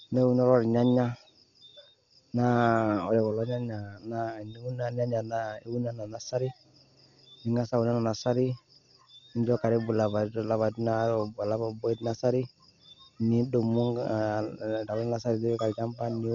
naa eunore olnyanya, naa ore kulo nyanya naa, teniun ilnyanya naa iun anaa nursery, nincho karibu ilapaitin waare obo te nursery nidumu angas apik olchamba